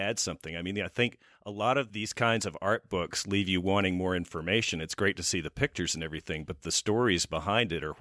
adds something. I mean, I think a lot of these kinds of art books leave you wanting more information. It's great to see the pictures and everything, but the stories behind it are